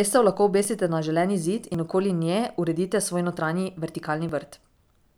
Lestev lahko obesite na želeni zid in okoli nje uredite svoj notranji vertikalni vrt.